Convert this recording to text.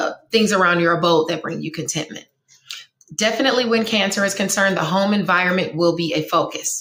uh, things around your abode that bring you contentment. Definitely, when Cancer is concerned, the home environment will be a focus.